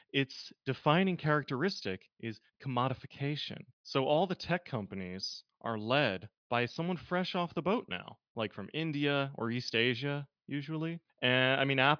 Its defining characteristic is commodification. So all the tech companies are led by someone fresh off the boat now, like from India or East Asia usually. And I mean,